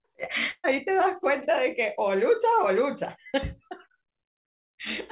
ahí te das cuenta de que o luchas o luchas.